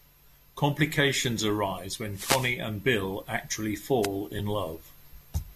Complications arise when Connie and Bill actually fall in love.